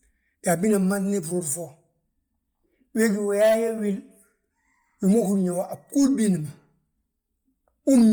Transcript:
Yaa bina mmasni frud fo, we gí uyaaye wi, wi ma húrin yaa a bgúud biindi ma, uu